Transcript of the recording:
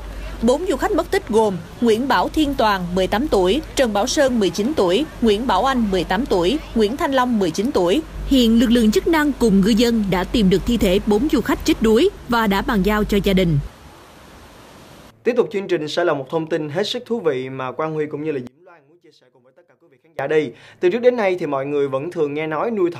4 du khách mất tích gồm Nguyễn Bảo Thiên Toàn 18 tuổi, Trần Bảo Sơn 19 tuổi, Nguyễn Bảo Anh 18 tuổi, Nguyễn Thanh Long 19 tuổi, Hiện lực lượng chức năng cùng ngư dân đã tìm được thi thể 4 du khách chết đuối và đã bàn giao cho gia đình. Tiếp tục chương trình sẽ là một thông tin hết sức thú vị mà Quang Huy cũng như là Diễm Loan muốn chia sẻ cùng với tất cả quý vị khán giả đây. Từ trước đến nay thì mọi người vẫn thường nghe nói nuôi